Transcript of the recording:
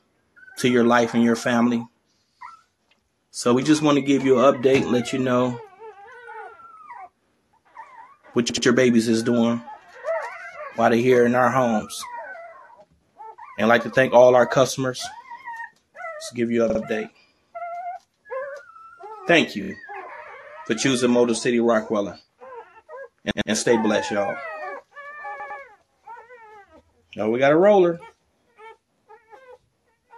to your life and your family. So we just want to give you an update, let you know what your babies is doing while they're here in our homes. And I'd like to thank all our customers. Let's give you an update. Thank you for choosing Motor City Rottweiler. And stay blessed, y'all. Now we got a roller.